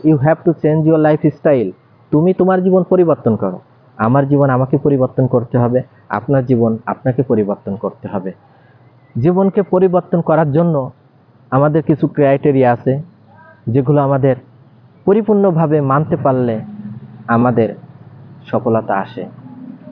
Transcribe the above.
you have to change your lifestyle তুমি তোমার জীবন পরিবর্তন করো আমার জীবন আমাকে পরিবর্তন করতে হবে আপনার জীবন আপনাকে পরিবর্তন করতে হবে জীবনকে পরিবর্তন করার জন্য আমাদের কিছু ক্রাইটেরিয়া আছে যেগুলো আমাদের পরিপূর্ণভাবে মানতে পারলে আমাদের সফলতা আসে